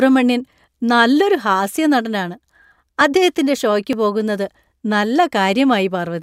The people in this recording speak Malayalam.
സുബ്രഹ്മണ്യൻ നല്ലൊരു ഹാസ്യനടനാണ്. അദ്ദേഹത്തിന്‍റെ ഷോയ്ക്ക് പോകുന്നത് നല്ല കാര്യമായി, പാർവതി.